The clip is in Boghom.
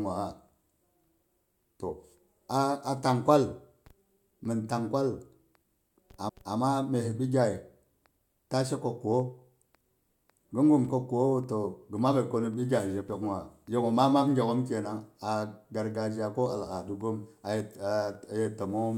gwa, aa tangkwal nim tangkwal amma məi bigyai ta she ko koo, gin kum ko koowu to, gi mabə koni biggai yega ma mab gyak'om kənang a gargazhiya ko al'adu goom, aye təmongnga.